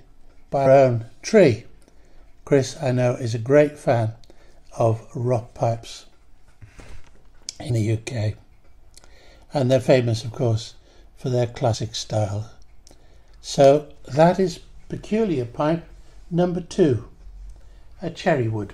by own tree. Chris, I know, is a great fan of Ropp pipes in the UK. And they're famous, of course, for their classic style. So that is peculiar pipe number two, a cherry wood